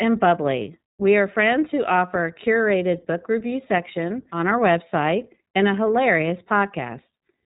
and bubbly. We are friends who offer a curated book review section on our website and a hilarious podcast.